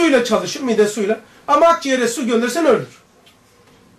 suyla çalışır, mide suyla. Ama akciğere su göndersen ölür.